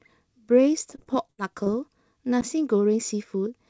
Braised Pork Knuckle Nasi Goreng Seafood